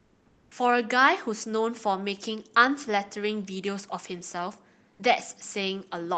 for a guy who's known for making unflattering videos of himself that's saying a